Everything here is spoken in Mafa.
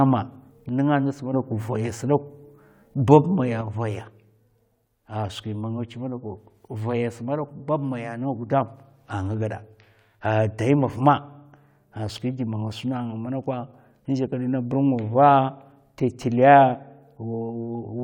ma nènga ngas mana kwa vayas dauk, bab maya a vaya a skwi man nga chu. vayas ma dauk, bab maya nènga gudam a nga ghada a dai maf ma a skwi di man nga suna nga manakwa, in zhèkidi na burngova, tèttulè, wandava